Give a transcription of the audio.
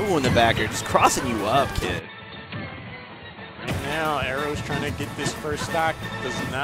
Ooh, in the back air, just crossing you up, kid. Right now, Erow's trying to get this first stock. Does not